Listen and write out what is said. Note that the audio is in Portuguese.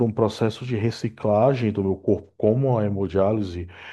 um processo de reciclagem do meu corpo, como a hemodiálise,